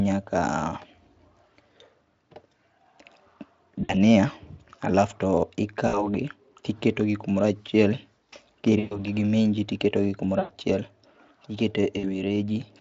nyaka dhania alaf to ikao gi tiketogi kumoro achiel kiriwo gi gi minji tiketogi kumoro achiel tiketo ewi reji